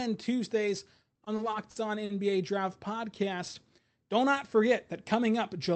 and Tuesdays on the Locked On NBA Draft podcast. Do not forget that coming up